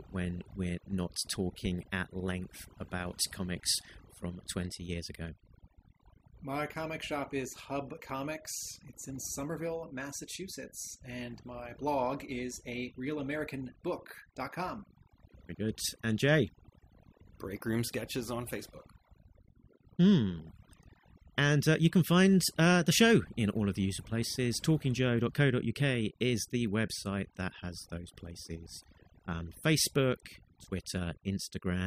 when we're not talking at length about comics from 20 years ago? My comic shop is Hub Comics. It's in Somerville, Massachusetts. And my blog is a realamericanbook.com. Very good. And Jay? Break Room Sketches on Facebook. Hmm. And uh, you can find uh, the show in all of the usual places. TalkingJoe.co.uk is the website that has those places um, Facebook, Twitter, Instagram,